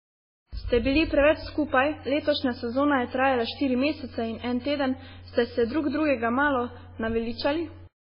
Ste bili preveč skupaj, letošnja sezona je trajala štiri mesece in en teden, ste se drug drugega malo naveličali?